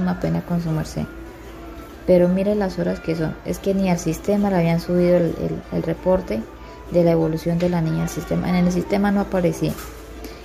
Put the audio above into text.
pena consumarse Pero mire las horas que son. Es que ni al sistema le habían subido el, reporte de la evolución de la niña al sistema. En el sistema no aparecía.